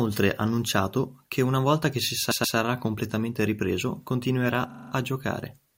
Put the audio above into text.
inoltre annunciato che una volta che si sarà completamente ripreso continuerà a giocare.